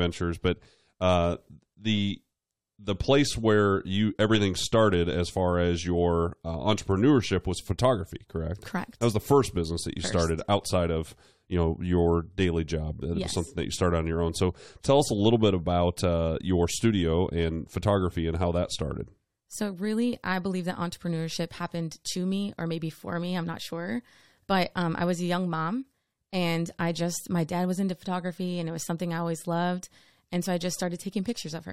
ventures, but uh, the the place where you everything started as far as your uh, entrepreneurship was photography, correct? Correct. That was the first business that you first. started outside of you know your daily job. Uh, yes. something that you start on your own. So tell us a little bit about uh, your studio and photography and how that started. So really, I believe that entrepreneurship happened to me or maybe for me. I'm not sure, but um, I was a young mom, and I just my dad was into photography, and it was something I always loved, and so I just started taking pictures of